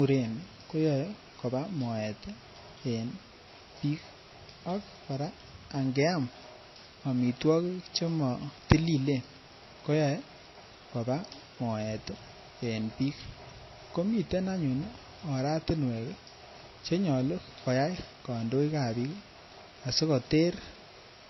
muren ko yoe koba moet en bik ak kora ange am amitwogik Che matililen koyoe koba moet en bik komiten anyuun oratinwek Che nyolu koyai kandoik ab bik asi koter